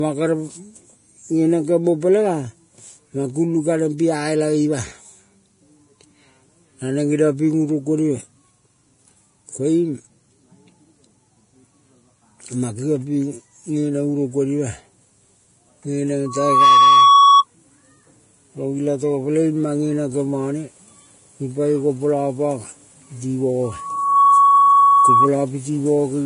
manga kere nge neng kemo pelenga mang kulung kaneng pia elave ima-a. Naneng geniong ping urong kuonive koiung mang kengiong ping nge neng urong kuonivea nge neng tange kaikai. Itogo peleng mang nge neng kemane ipai kompola, o panga pi mogoa. Kompola piti mogo